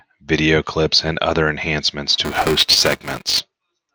video clips, and other enhancements to host segments.